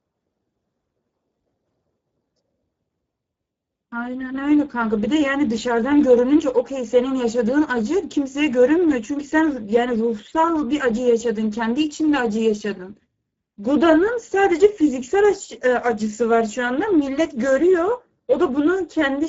Aynen öyle kanka. Bir de yani dışarıdan görününce okey senin yaşadığın acı kimseye görünmüyor. Çünkü sen yani ruhsal bir acı yaşadın. Kendi içinde acı yaşadın. Guda'nın sadece fiziksel ac- e, acısı var şu anda. Millet görüyor. O da bunu kendi